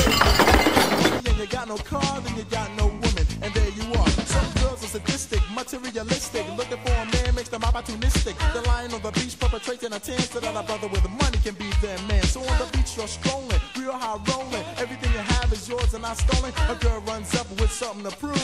materialistic. Looking for a man makes them opportunistic. The lion on the beach perpetrating a tan so that a brother with money can be their man. So on the beach you're strolling, real high rolling. Everything you have is yours and not stolen. A girl runs up with something to prove,